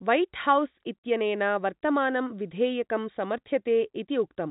White House इत्यनेन वर्तमानं विधेयकं समर्थ्यते इति उक्तम्।